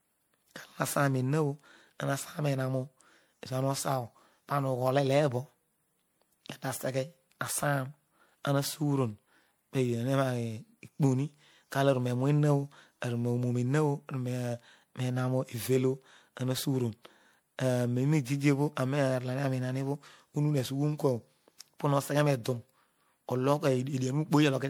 usta soiro eha ch taseiro evard oh, zoghoang lusa tho cua oghol evebo kata seghe asaramage ruroon pedion obho nemar ekponi kalo amiraewu elaoh aru morooin eha oh aru roenah on ang sugharoon aareera ididroto ardianolani cariniai onuna ezo ughugh kuabro ponoseque nieduro o logh edián obno ukpoyio o loki